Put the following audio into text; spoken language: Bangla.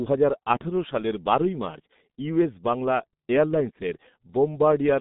দুহাজার আঠারো সালের বারোই মার্চ ইউএস বাংলা এয়ারলাইন্সের বোমবার্ডিয়ার